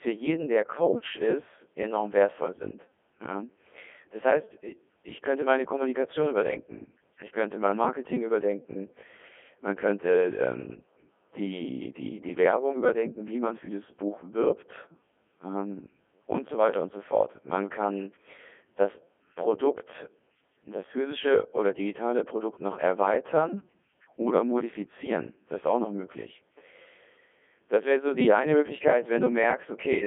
für jeden, der Coach ist, enorm wertvoll sind. Ja. Das heißt, ich könnte meine Kommunikation überdenken. Ich könnte mein Marketing überdenken. Man könnte ähm, die, die, die Werbung überdenken, wie man für dieses Buch wirbt ähm, und so weiter und so fort. Man kann das Produkt, das physische oder digitale Produkt noch erweitern oder modifizieren. Das ist auch noch möglich. Das wäre so die eine Möglichkeit, wenn du merkst, okay,